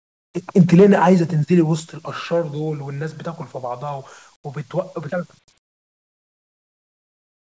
انت ليه عايزه تنزلي وسط الاشرار دول والناس بتاكل في بعضها وبتوقف بتعمل